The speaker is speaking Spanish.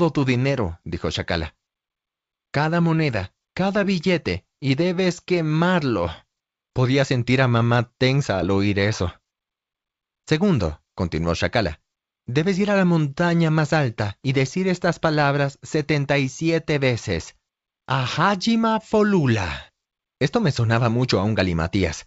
tu dinero, dijo Shakala. Cada moneda, cada billete, y debes quemarlo. Podía sentir a mamá tensa al oír eso. Segundo, continuó Shakala, debes ir a la montaña más alta y decir estas palabras setenta y siete veces. Ahajima Folula. Esto me sonaba mucho a un galimatías.